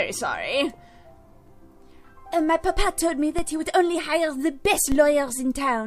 very sorry. Uh, my papa told me that he would only hire the best lawyers in town.